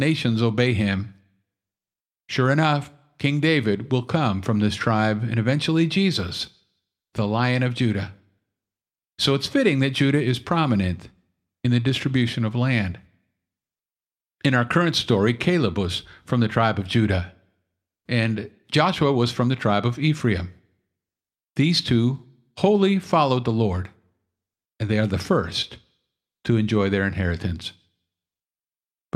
nations obey him. Sure enough, King David will come from this tribe and eventually Jesus, the Lion of Judah. So it's fitting that Judah is prominent in the distribution of land. In our current story, Caleb was from the tribe of Judah, and Joshua was from the tribe of Ephraim. These two wholly followed the Lord, and they are the first to enjoy their inheritance.